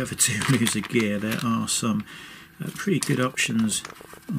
ever do lose a gear there are some uh, pretty good options